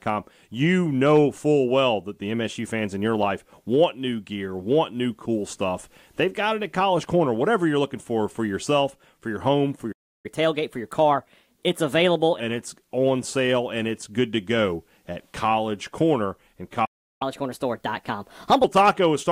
You know full well that the MSU fans in your life want new gear, want new cool stuff. They've got it at College Corner. Whatever you're looking for for yourself, for your home, for your tailgate, for your car, it's available and it's on sale and it's good to go at College Corner and collegecornerstore.com. Humble Taco is